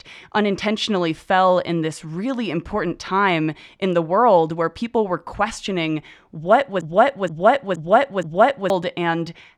unintentionally fell in this really important time in the world where people were questioning what was world and